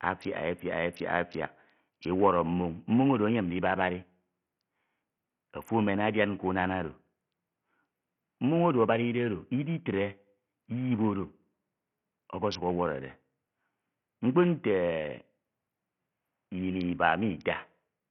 afiake, afiak, afiak ewọrọ mmoñ oro eyem ndibabari ofo emene adian ƙ unan oro mmoñ oro abaṅde oro, iditire iyip oro ọọsuk ọwọrọde mkpo nte ini iba me ita